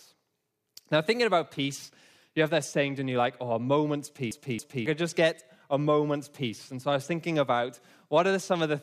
Now, thinking about peace, you have that saying, don't you, like, oh, a moment's peace. could just get a moment's peace. And so I was thinking about what are some of the